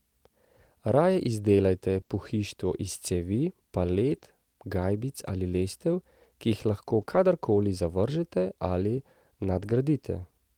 Raje izdelajte pohištvo iz cevi, palet, gajbic ali lestev, ki jih lahko kadarkoli zavržete ali nadgradite.